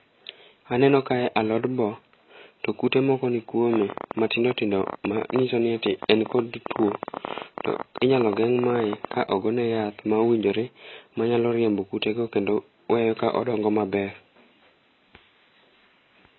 Aneno kae alod boo, to kute moko ni kwome matindo tindo mang'iso ni ati en kod two. To inyalo geng' mae ka ogone yath maowinjore, manyalo riembo kute go kendo wee ka odongo maber.